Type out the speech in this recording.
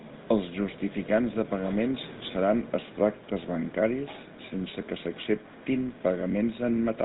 Els justificants de pagaments seran extractes bancaris sense que s'accepten pagaments en